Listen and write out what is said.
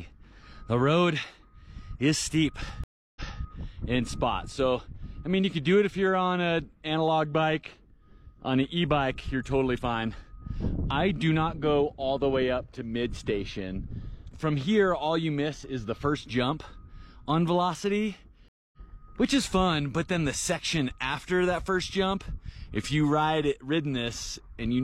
The road is steep in spots. So I mean, you could do it if you're on an analog bike. On an e-bike, you're totally fine. I do not go all the way up to mid-station. From here, all you miss is the first jump on velocity, which is fun, but then the section after that first jump, if you ride it, ridden this and you,